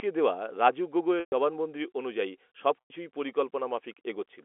দেওয়া রাজু গগৈয়ের জবানবন্দি অনুযায়ী, সবকিছুই পরিকল্পনা মাফিক এগোচ্ছিল